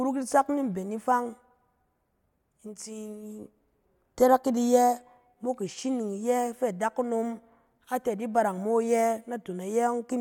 wuruk ‘it sak ni mben ifang, in tsin tarak e iyɛ mok ishining iyɛ fɛ adakunom, a tɛ di barang mo ayɛ naton iyɛ fin